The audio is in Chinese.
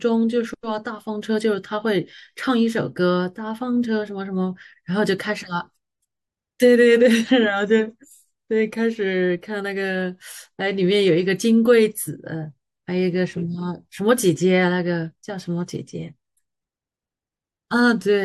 中就是说大风车就是他会唱一首歌，大风车什么什么，对对对，然后就对开始看那个，哎，里面有一个金龟子，还有一个什么什么姐姐啊，那个叫什么姐姐啊，